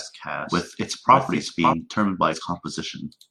as-cast, with its properties being determined by its composition.